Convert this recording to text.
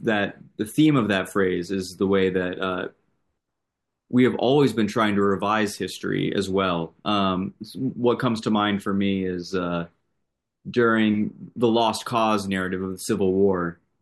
that. The theme of that phrase is the way that uh, we have always been trying to revise history as well. Um, what comes to mind for me is uh, during the Lost Cause narrative of the Civil War,